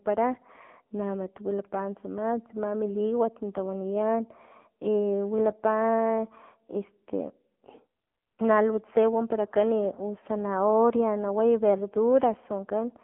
tawanipara namat wilapa tsama tsama miliwat tawaniyan, wilapa este nalutse waparakani u zanohoria na naway verduras wankan